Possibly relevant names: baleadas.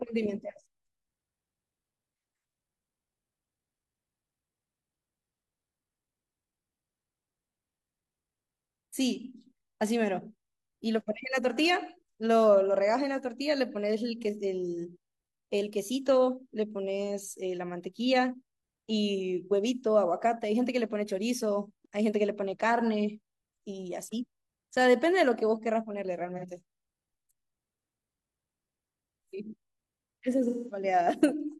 condimentas. Sí, así mero. Y lo pones en la tortilla, lo, lo regas en la tortilla, le pones el, que- el, el quesito, le pones eh, la mantequilla y huevito, aguacate. Hay gente que le pone chorizo, hay gente que le pone carne y así. O sea, depende de lo que vos querrás ponerle realmente. Sí, Esas baleadas.